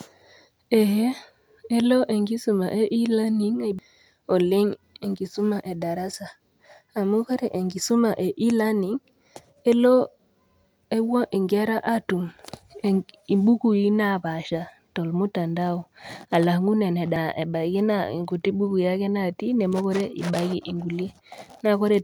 Ee elo enkisuma e e learning oleng enkisuma edarasa amu ore e learning nkera atum imbukui napaasha tormutandao alangu nona na kutu bukui natii nemekute etii nkulie ore